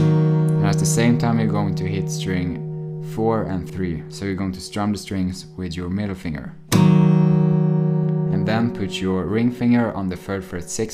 and at the same time you're going to hit string 4 and 3, so you're going to strum the strings with your middle finger then put your ring finger on the 3rd fret 6th